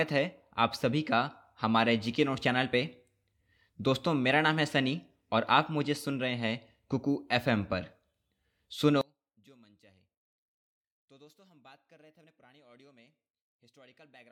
है आप सभी का हमारे जीके नोट चैनल पे दोस्तों मेरा नाम है सनी और आप मुझे सुन रहे हैं कुकू एफएम पर सुनो जो मन चाहे तो दोस्तों हम बात कर रहे थे अपने पुराने ऑडियो में हिस्टोरिकल